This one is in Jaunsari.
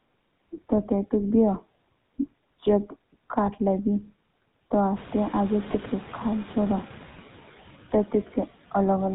रखनो टी टेटुके औ फ़िरज़